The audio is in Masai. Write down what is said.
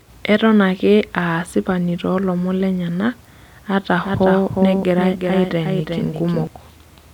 Eton ake aa asipani toolomon lenyana ata hoo negirai aiteeniki nkumok.